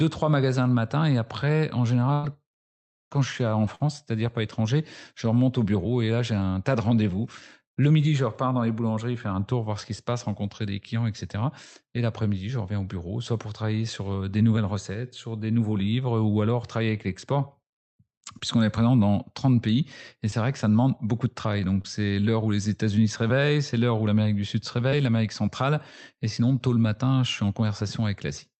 deux, trois magasins le matin et après, en général, quand je suis en France, c'est-à-dire pas étranger, je remonte au bureau et là j'ai un tas de rendez-vous. Le midi, je repars dans les boulangeries, faire un tour, voir ce qui se passe, rencontrer des clients, etc. Et l'après-midi, je reviens au bureau, soit pour travailler sur euh, des nouvelles recettes, sur des nouveaux livres, ou alors travailler avec l'export puisqu'on est présent dans 30 pays, et c'est vrai que ça demande beaucoup de travail. Donc c'est l'heure où les États-Unis se réveillent, c'est l'heure où l'Amérique du Sud se réveille, l'Amérique centrale, et sinon tôt le matin, je suis en conversation avec l'Asie.